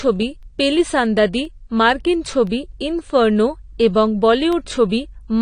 ছবি, পেলি সান্দাদি, মার্কিন ছবি, ইনফার্নো এবং বলিউড ছবি,